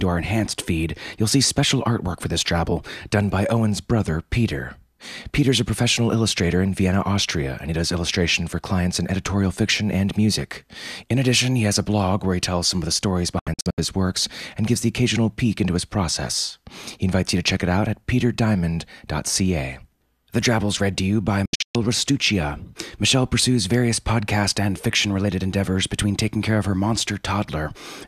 to our enhanced feed, you'll see special artwork for this Drabble done by Owen's brother, Peter. Peter's a professional illustrator in Vienna, Austria, and he does illustration for clients in editorial fiction and music. In addition, he has a blog where he tells some of the stories behind some of his works and gives the occasional peek into his process. He invites you to check it out at peterdiamond.ca. The Drabbles read to you by Michelle Rostuccia. Michelle pursues various podcast and fiction related endeavors between taking care of her monster toddler